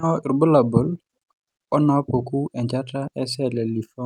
Kainyio irbulabul onaapuku enchata ecell lymphoma?